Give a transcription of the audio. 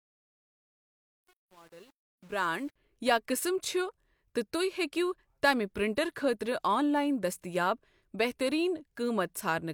ذِہٮ۪نَس منٛز پرنٹرُک model brand یا قٕسم چھُ تہٕ تُہۍ ہیکِو تَمہِ پرنٹر خٲطرٕ آن لائن دٔستِیاب بہترین قۭمَت ژھارنہٕ